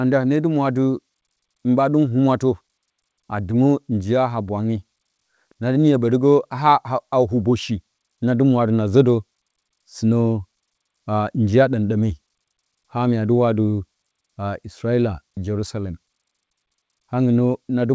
anda hɨne dɨ mwatɨ hinɓa dɨm humwatə a dimə njiya habwange nadɨ niyə ɓotigə ha ha a hubəshi nadɨ mwadɨ na zə də sɨnə njiya domdome hya mya dɨ watɨ israila jerusalem haungnə nadɨ